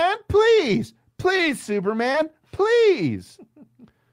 please! Please, Superman, please!